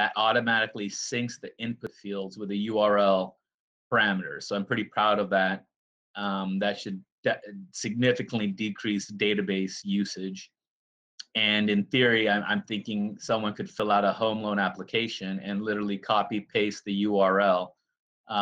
automatically syncs the input fields with the url parameters. so i'm pretty proud of that um, that should de significantly decreased database usage. And in theory, I'm, I'm thinking someone could fill out a home loan application and literally copy paste the URL.